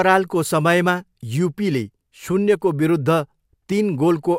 अन्तरालको समयमा युपीले शून्यको विरूद्ध तिन गोलको